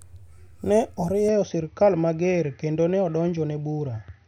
ne orieyo sirkal mager kendo ne odonjone bura